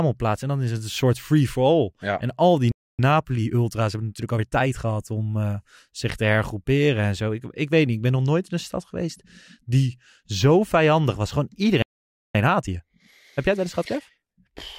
verzamelplaats en dan is het een soort free-for-all. En al die Napoli-ultra's hebben natuurlijk alweer tijd gehad om eh, zich te hergroeperen en zo. Ik, ik weet niet, ik ben nog nooit in een stad geweest die die zo vijandig was. Gewoon iedereen haatte je. Heb jij het wel eens gehad, Kev?